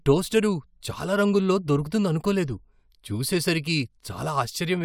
toaster చాలా రంగుల్లో దొరుకుతుందనుకోలేదు, చూసేసరికి చాలా ఆశ్చర్యం